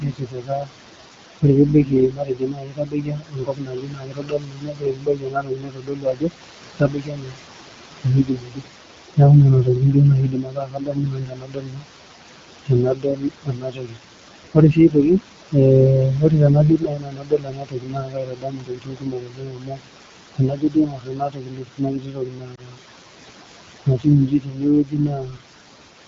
ore pibaiki enkop naje nitodolu Ajo etabaikia ewueji neje Nena tokitin nanu aidim ataa kadamu tenadol ena toki ore sii aitoki tenajo adol ena toki naa kaitadamu ntokitin kumok oleng amu tenajo aing'or ena toki nayieu eji tenewueji naa